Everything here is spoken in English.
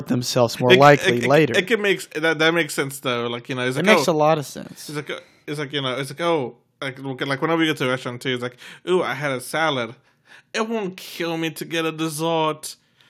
themselves more it, likely it, later. It, can make that that makes sense though. Like you know, it's it like, makes oh, a lot of sense. It's like oh, it's like you know, it's like oh, like like whenever we go to a restaurant too, it's like ooh, I had a salad. It won't kill me to get a dessert.